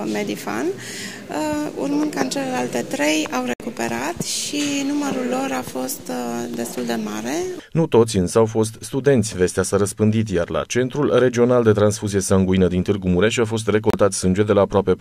Medifan. Uh, urmând ca în celelalte trei au recuperat și numărul lor a fost uh, destul de mare. Nu toți însă au fost studenți. Vestea s-a răspândit, iar la Centrul Regional de Transfuzie Sanguină din Târgu Mureș a fost recoltat sânge de la aproape